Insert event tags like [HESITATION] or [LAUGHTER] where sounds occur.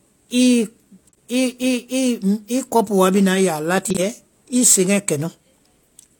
[HESITATION] i cɔpu wa bina i yaa la tíɛ i saŋɛ kɛnu,